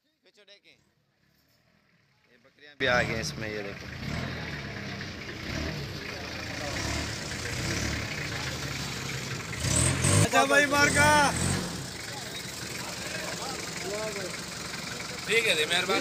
پچھو دیکھیں یہ بکریاں بھی آ گئے ہیں اس میں یہ دیکھیں بھائی ٹھیک ٹھیک ہے ہے مہربانی